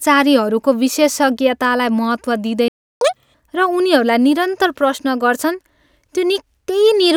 कर्मचारीहरूको विशेषज्ञतालाई महत्त्व दिँदैनन् र उनीहरूलाई निरन्तर प्रश्न गर्छन्, त्यो निकै